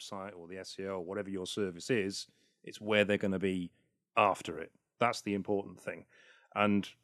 website or the SEO or whatever your service is. It's where they're going to be after it. That's the important thing. And